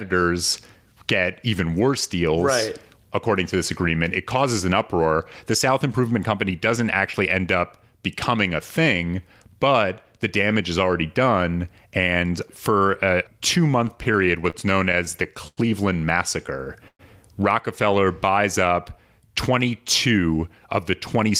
competitors, get even worse deals. Right according to this agreement. It causes an uproar. The South Improvement Company doesn't actually end up becoming a thing, but the damage is already done. And for a two month period, what's known as the Cleveland Massacre, Rockefeller buys up 22 of the